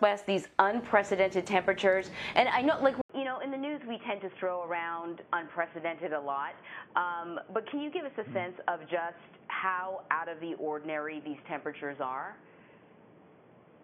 Northwest, these unprecedented temperatures. And I know, like, you know, in the news we tend to throw around unprecedented a lot. Um, but can you give us a hmm. sense of just how out of the ordinary these temperatures are?